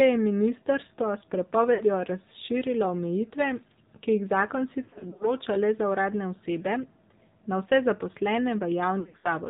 je ministrstvo s prepovedjo razširilo omejitve, ki jih zakon sicer določa le za uradne osebe, na vse zaposlene v javnih